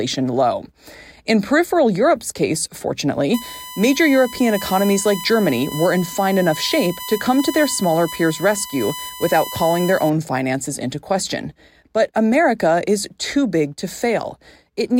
inflation low. In peripheral Europe's case, fortunately, major European economies like Germany were in fine enough shape to come to their smaller peers' rescue without calling their own finances into question. But America is too big to fail it